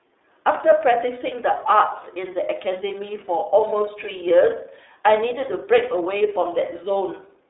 after practising the arts in the academy for almost three years I needed to break away from that zone